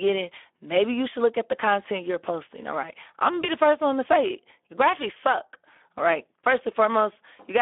getting, maybe you should look at the content you're posting, all right? I'm gonna the first one to say it. Your graphics suck, all right? First and foremost, you